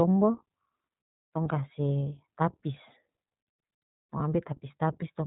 lombo tong kase tapis tong ambe tapis tapis tong